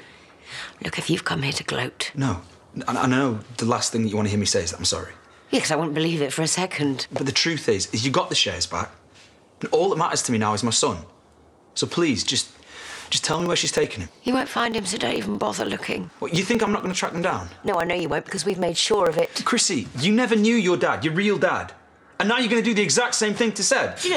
Look, if you've come here to gloat. No. I, know the last thing that you want to hear me say is that I'm sorry. Yeah, because I won't believe it for a second. But the truth is, is you got the shares back. And all that matters to me now is my son. So please, just just tell me where she's taken him. You won't find him, so don't even bother looking. What, you think I'm not going to track them down? No, I know you won't, because we've made sure of it. Chrissie, you never knew your dad, your real dad. And now you're going to do the exact same thing to Seb. you know,